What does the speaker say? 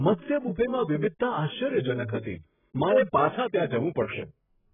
મત્સ્ય બુફેમાં વિવિધતા આશ્ચર્યજનક હતી! મારે વધુ માટે પાછા જવું પડશે.